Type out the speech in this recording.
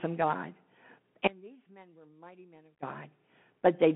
God. God, but they